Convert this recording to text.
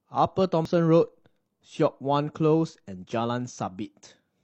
Upper Thomson Road Siok Wan Close and Jalan Sabit